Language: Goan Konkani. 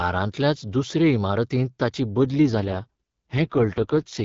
शारांतल्याच दुसरे इमारतींत ताची बदली जाल्या हें कळटकच